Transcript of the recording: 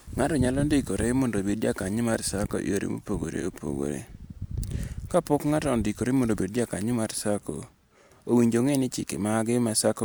Ng'ato nyalo ndikore mondo obed jakanyo mar SACCO e yore mopogore opogore. Kapok ng'ato ondikore mondo obed jakanyo mar SACCO, owinjo ong'e ni chike mage ma SACCO